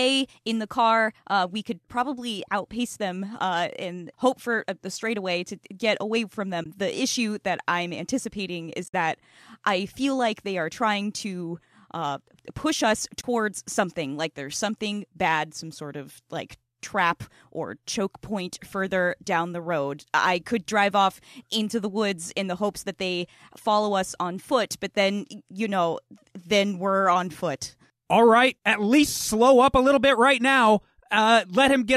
stay in the car, uh, we could probably outpace them uh, and hope for uh, the straightaway to get away from them. The issue that I'm anticipating is that I feel like they are trying to uh, push us towards something. Like there's something bad, some sort of like trap or choke point further down the road. I could drive off into the woods in the hopes that they follow us on foot, but then, you know, then we're on foot. All right, at least slow up a little bit right now. Uh, let him get